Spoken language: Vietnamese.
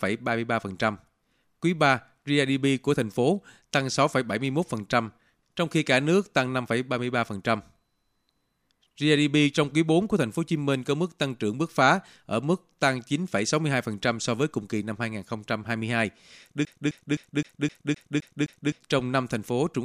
5,33%. Quý 3, GDP của thành phố tăng 6,71%, trong khi cả nước tăng 5,33%. GDP trong quý 4 của thành phố Hồ Chí Minh có mức tăng trưởng bước phá ở mức tăng 9,62% so với cùng kỳ năm 2022, đứng trong năm thành phố trung